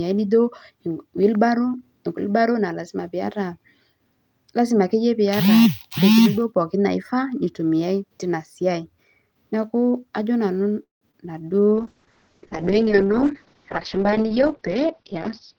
nijo wheelbarrow enkulubaro naa lazima piiyata lazima akeyie piiyata ntokitin duo pookin naifaa nitumiai tina siai. Neeku ajo nanu ina duo ina duo eng'eno arashu imbaa niyeu pee iyas